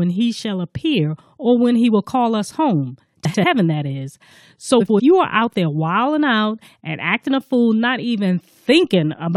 he shall appear or when he will call us home to heaven that is. So if you are out there wilding out and acting a fool, not even thinking about